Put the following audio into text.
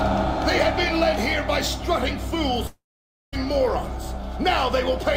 by strutting fools morons. Now they will pay